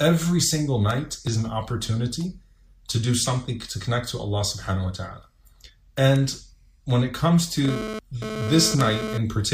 every single night is an opportunity to do something to connect to Allah subhanahu wa ta'ala. And when it comes to this night in